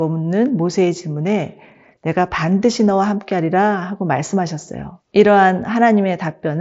묻는 모세의 질문에 내가 반드시 너와 함께하리라 하고 말씀하셨어요. 이러한 하나님의 답변은